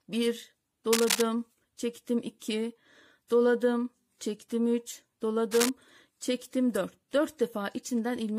1 doladım. Çektim 2. Doladım. Çektim 3. Doladım. Çektim 4. 4 defa içinden ilmek